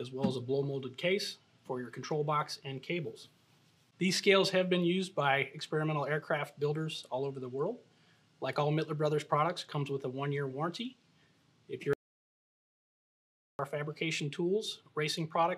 as well as a blow molded case for your control box and cables. These scales have been used by experimental aircraft builders all over the world. Like all Mittler Brothers products, comes with a one-year warranty. If you're our fabrication tools, racing products,